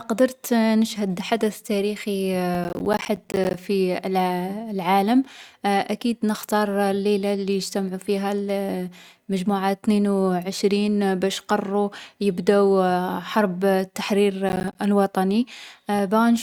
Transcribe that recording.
قدرت نشهد حدث تاريخي واحد في العا-العالم، أكيد نختار الليلة اللي اجتمعوا فيها المجموعة الثنين و عشرين باش قروا يبداو حرب التحرير الوطني. باغيا